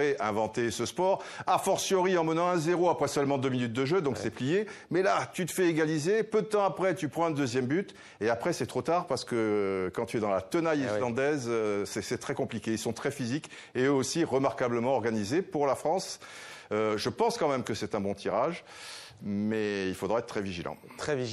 inventé ce sport a fortiori en menant 1-0 après seulement 2 minutes de jeu, donc c'est plié. Mais là, tu te fais égaliser, peu de temps après, tu prends un deuxième but, et après, c'est trop tard parce que quand tu es dans la tenaille eh islandaise, euh, c'est très compliqué. Ils sont très physiques et eux aussi remarquablement organisés pour la France. Euh, je pense quand même que c'est un bon tirage, mais il faudra être très vigilant. Très